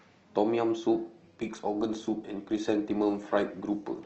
Tom Yam Soup Pig'S Organ Soup and Chrysanthemum Fried Grouper